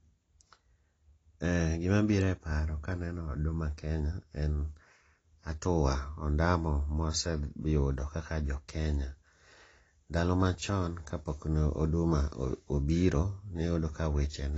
Gimabiro e paro kaneno Huduma Kenya en hatua ondamo mwaseyudo kaka Jokenya. Ndalo machon kapok ne Huduma obiro, niyudo ka seche